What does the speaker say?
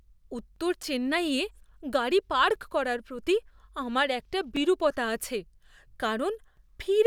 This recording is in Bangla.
উত্তর চেন্নাইয়ে গাড়ি পার্ক করার প্রতি আমার একটা বিরূপতা আছে, কারণ ফিরে